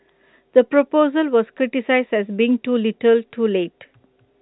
the proposal was criticised as being too little too late